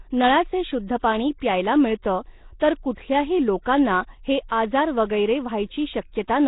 नळाचे शुध्द पाणी प्यायला मिळतं तर कुठल्याही लोकांना हे आजार वगैरे व्हायची शक्यता